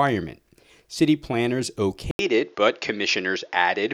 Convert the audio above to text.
requirement. City planners okayed it, but commissioners added